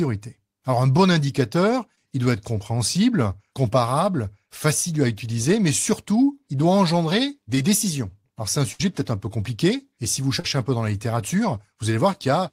priorités. Alors, un bon indicateur, il doit être compréhensible, comparable, facile à utiliser, mais surtout, il doit engendrer des décisions. Alors c'est un sujet peut-être un peu compliqué, et si vous cherchez un peu dans la littérature, vous allez voir qu'il y a